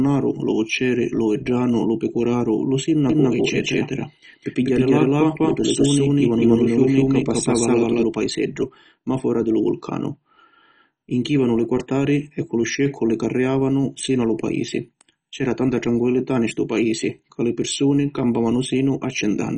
furnaru, lu vucceri, lu viddanu, lu picuraru, lu sinnacu eccetera. Pi pigghiari l’acqua, li pirsunu jivanu ni lu ciumi ca passava a latu di lu paiseddu ma fora di lu vulcanu. Inchivanu li quartari e cu lu sceccu li carriavanu sinu a lu paisi. C’era tanta tranquillità ni ‘stu paisi ca li pirsuni campavanu sinu a cent’anni.